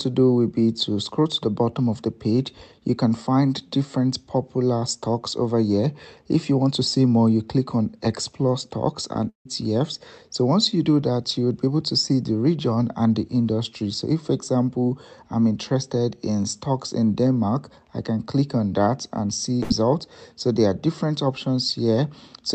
to do will be to scroll to the bottom of the page. You can find different popular stocks over here. If you want to see more, you click on explore stocks and ETFs. So once you do that, you would be able to see the region and the industry. So if, for example, I'm interested in stocks in Denmark, I can click on that and see results. So there are different options here. So